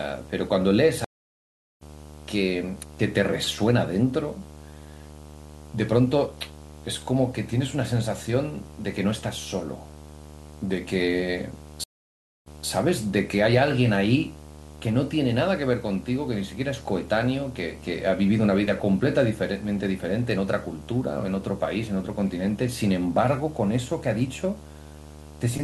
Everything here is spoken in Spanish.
sea, pero cuando lees que, que te resuena dentro, de pronto es como que tienes una sensación de que no estás solo. de que, ¿sabes? De que hay alguien ahí que no tiene nada que ver contigo, que ni siquiera es coetáneo, que, que ha vivido una vida completa diferentemente diferente en otra cultura, o en otro país, en otro continente. Sin embargo, con eso que ha dicho, te